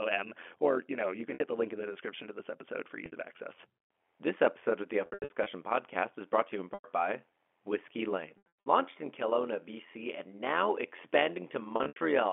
O M. Or, you know, you can hit the link in the description to this episode for ease of access. This episode of the Up for Discussion podcast is brought to you in part by Whiskey Lane. Launched in Kelowna, BC, and now expanding to Montreal,